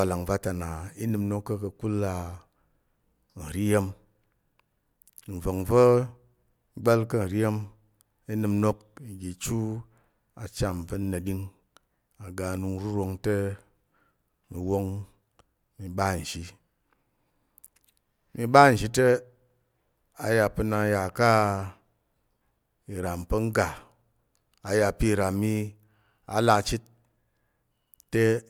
Awalang va ta na i nəm inok ka̱ ka̱kul nri iya̱m, nvong va̱ i gba̱l ka̱ nri iya̱m i nəm inok igi ichu acham pa̱ neɗing aga anung rurong te mi wong mi ɓa nzhi. Mi ɓa nzhi te a yà pa̱ na nya ki iram pa̱ na ngga, a yà pa̱ iram mi ala chit te